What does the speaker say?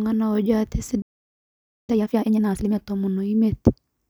ooltung'anak oojo ate sidai afya enye naa asilimia tomon oimiet